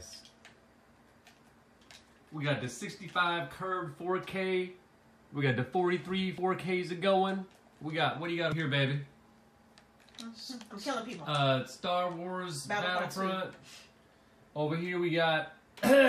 us. We got the 65 curved 4K. We got the 43 4Ks are going. We got, what do you got here, baby? I'm killing people. Uh, Star Wars Battlefront. Battlefront. Over here we got